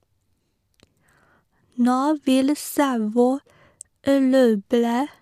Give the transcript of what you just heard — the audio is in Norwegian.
Nå vil Savoy erobre